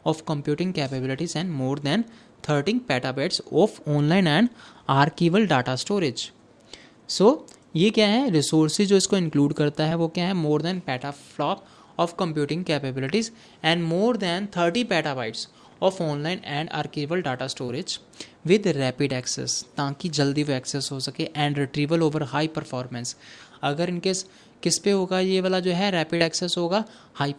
of computing capabilities and more than 13 petabytes of online and archival data storage so so, ये क्या है resources जो इसको include करता है वो क्या है more than petaflop of computing capabilities and more than thirty petabytes of online and archival data storage with rapid access ताकि जल्दी वो एक्सेस हो सके and retrieval over high performance अगर इनकेस किस पे होगा ये वाला जो है रैपिड एक्सेस होगा हाई